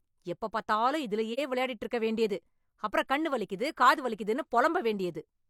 எப்போப் பார்த்தாலும் இதுலேயே விளையாடிட்டு இருக்க வேண்டியது. அப்புறம் கண்ணு வலிக்குது, காது வலிக்குதுன்னு புலம்ப வேண்டியது!